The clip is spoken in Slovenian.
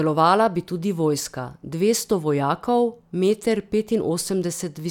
sodelovala bi tudi vojska: 'Dvesto vojakov, meter petinosemdeset